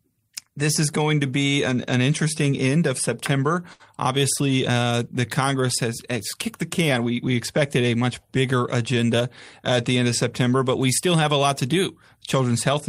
this is going to be an, an interesting end of September. Obviously, uh, the Congress has, has, kicked the can. We, we expected a much bigger agenda at the end of September, but we still have a lot to do. The Children's Health